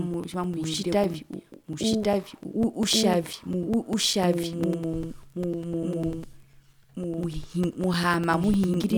tjimamu tjimamuhingire kumwe mutjitavi uu uu utjavi mu mu mu mu mu muhi muhaama amuhingirireko